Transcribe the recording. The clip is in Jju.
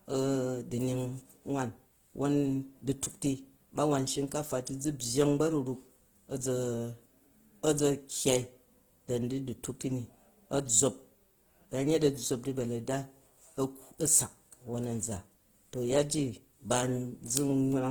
du̱nying nwan. Wwon du̱tuk ti, bu wan shinka ji zu̱ byya̱ng ba̱ru̱ ruk a̱za̱ kyyei du̱ ni du̱ du̱tuk ti ni ạ zzop, ba̱yanyet, a̱ zzop du ba̱leda, a̱sak wwon an za. To yat ji, ban, zu̱n wraf